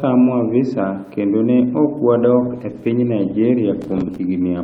otamwa visa kendo ne ok wadok e piny Nigeria kuom higni